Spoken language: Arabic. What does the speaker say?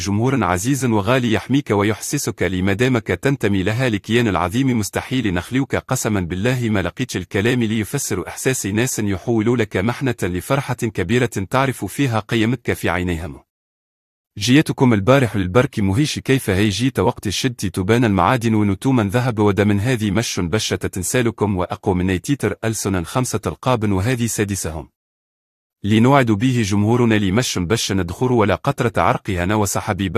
لجمهور عزيز وغالي يحميك ويحسسك لمدامك تنتمي لها لكيان العظيم مستحيل نخلوك قسما بالله ما لقيت الكلام ليفسر إحساس ناس يحول لك محنة لفرحة كبيرة تعرف فيها قيمتك في عينيهم جيتكم البارح للبرك مهيش كيف هي جيت وقت الشد تبان المعادن ونتوما ذهب ودم هذه مش بشة تنسالكم وأقوى من تيتر ألسن خمسة القاب وهذه سادسهم لنوعد به جمهورنا لمش بش ندخر ولا قطرة عرقها نوى صحبي